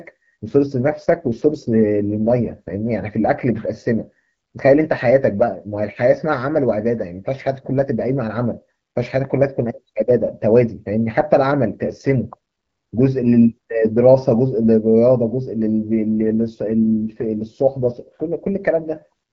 وثلث لنفسك وثلث ل- للميه فاهمني يعني في الاكل بتقسمها تخيل انت حياتك بقى ما هي الحياه اسمها عمل وعباده يعني ما ينفعش حياتك كلها تبقى قايمه على العمل ما ينفعش حياتك كلها تكون قايمه على العباده توازي فاهمني حتى العمل تقسمه جزء للدراسه جزء للرياضه جزء لل- لل- للص- للف- للصحبه كل كل الكلام ده